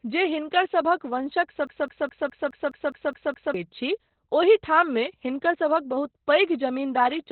जे हिनकरसभक वंशक सबसँ सकैत छी ओहिठाममे हिनकरसभक बहुत पैघ जमीन्दारी